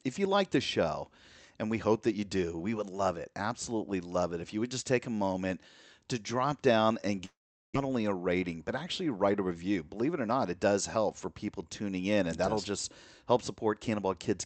if you like the show, and we hope that you do, we would love it, absolutely love it, if you would just take a moment to drop down and give not only a rating, but actually write a review. Believe it or not, it does help for people tuning in, and that'll just help support Cannonball Kids